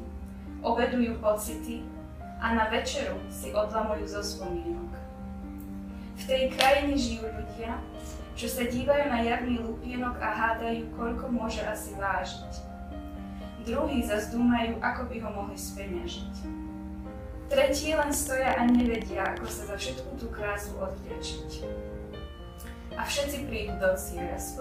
pocity a na večeru si zo tej žijú ľudia, čo sa dívajú na jarný lupienok a hádajú, koľko môže asi vážiť druhí zas dúmajú, ako by ho mohli speňažiť. Tretí len stoja a nevedia, ako sa za všetku tú krásu odvďačiť. A všetci prídu do cieľa s